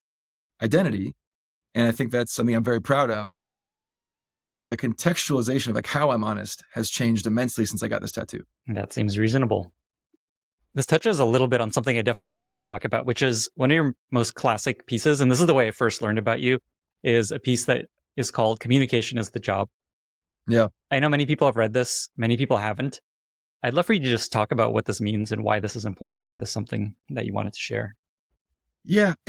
identity. And I think that's something I'm very proud of. contextualization of like how I'm honest has changed immensely since I got this tattoo. That seems reasonable. This touches a little bit on something I definitely talk about, which is one of your most classic pieces. And this is the way I first learned about you is a piece that is called communication is the job. Yeah. I know many people have read this. Many people haven't. I'd love for you to just talk about what this means and why this is important, this is something that you wanted to share. Yeah,